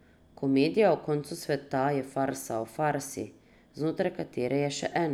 Komedija o koncu sveta je farsa o farsi, znotraj katere je še